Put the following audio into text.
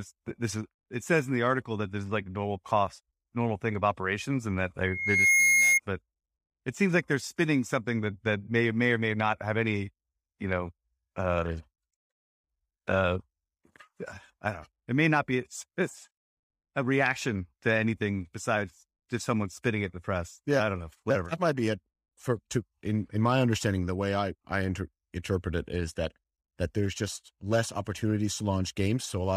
th- this is, it says in the article that this is like normal cost, normal thing of operations and that they're, they're just doing that. But it seems like they're spinning something that, that may, may or may not have any, you know, uh, uh, I don't know. It may not be it's, it's a reaction to anything besides just someone spitting at the press. Yeah, I don't know. Whatever. That, that might be it. For to in in my understanding, the way I I inter- interpret it is that that there's just less opportunities to launch games. So a lot